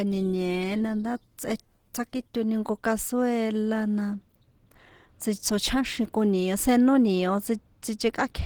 ka̱ñeñee na ndá tsꞌe tsjákitoni jnko cazuela na tsi tsochjáxin con nio senó nio tsi tsinchekꞌákjeni